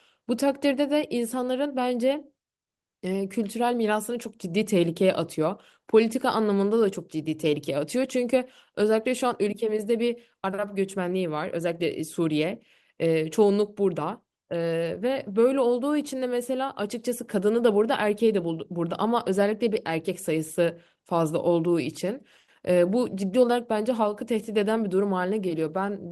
Bu takdirde de insanların bence e, kültürel mirasını çok ciddi tehlikeye atıyor. Politika anlamında da çok ciddi tehlikeye atıyor. Çünkü özellikle şu an ülkemizde bir Arap göçmenliği var. Özellikle Suriye. E, çoğunluk burada. E, ve böyle olduğu için de mesela açıkçası kadını da burada, erkeği de bul- burada. Ama özellikle bir erkek sayısı fazla olduğu için e, bu ciddi olarak bence halkı tehdit eden bir durum haline geliyor. Ben